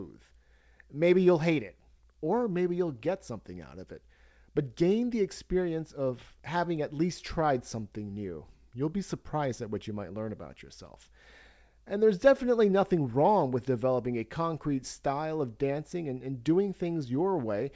Maybe you'll hate it, or maybe you'll get something out of it. But gain the experience of having at least tried something new. You'll be surprised at what you might learn about yourself. And there's definitely nothing wrong with developing a concrete style of dancing and, and, doing things your way,